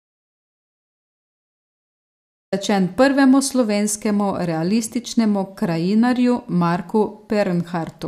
posvečen prvemu slovenskemu realističnemu krajinarju Marku Pernhartu.